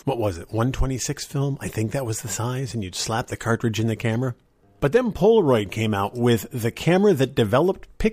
what was it, 126 film? I think that was the size, and you'd slap the cartridge in the camera. But then Polaroid came out with the camera that developed